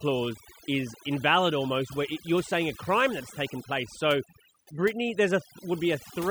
clause is invalid almost, where it, you're saying a crime that's taken place. So, Britney, there's a th- would be a threat